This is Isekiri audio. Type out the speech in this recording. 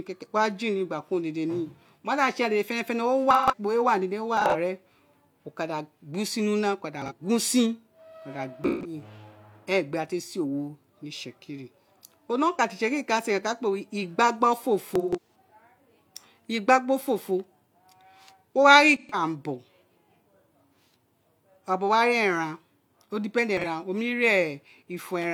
kekere gba jirin gba ko dede ni wo ma da sé dédé fẹnẹfene o wo ara dede wo ara ekpo wo ara re wo ka da gbe usin ni una wo ka da gun usin wo ka da gbe ni eian ti owo itsekiri one ọkan ti itsekiri ka sé ti a ka wun igbagba ofofo igbagba ofofo wo wara ikanranbo wo wa ra ikanranbo ira bobo wo wa ra eren o depend eran wo némi ra ifun